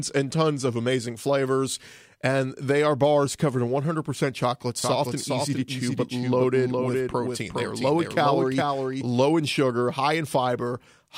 and tons of amazing flavors and they are bars covered in 100% chocolate, soft and easy to chew, but loaded with protein. They are low in calorie, low in sugar, high in fiber,